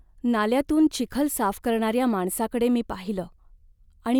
नाल्यातून चिखल साफ करणाऱ्या माणसाकडे मी पाहिलं आणि